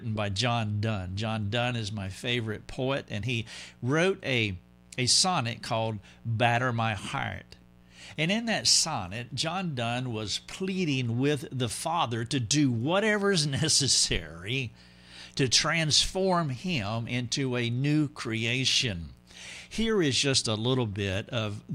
by John Donne. John Donne is my favorite poet, and he wrote a, a sonnet called Batter My Heart. And in that sonnet, John Donne was pleading with the Father to do whatever is necessary to transform him into a new creation. Here is just a little bit of